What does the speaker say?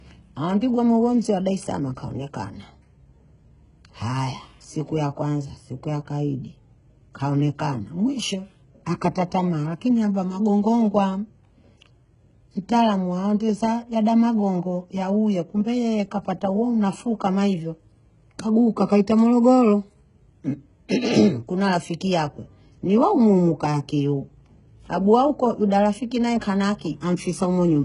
Andigwa mwe wemse wa daesaama kaonekana, haya siku ya kwanza, siku ya kaidi kaonekana mwisho akatatamaa lakini ambwa magongongwa, mtaalamu aondeza yada magongo, yauya kumbe kapata huo unafuu kama hivyo, kaguka kaita Morogoro kuna rafiki yakwe, ni wa humu humu kaankiu, abuha huko yuda rafiki naye kana akili amfisa humo